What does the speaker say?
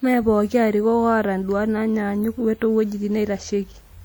Meepoki arikok oata induat naanyaanyok to weitin naitasheki